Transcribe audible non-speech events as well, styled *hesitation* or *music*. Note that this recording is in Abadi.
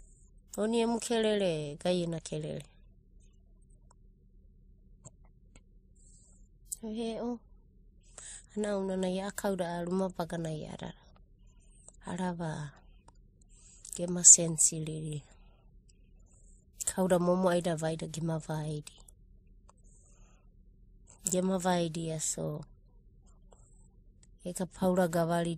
Oni emu kerere e gai ena kerere? *noise* a'na ounanai a'a kauda ruma baganai a'adada arava gema sensiriolia. Kauda momo'ai dada vaida gema vaida. Gema vaida *hesitation* ega paura gavarida